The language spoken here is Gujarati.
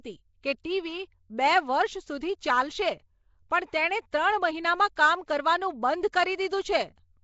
હતી કે ટીવી બે વર્ષ સુધી ચાલશે પણ તેણે ત્રણ મહિનામાં કામ કરવાનું બંધ કરી દીધું છે!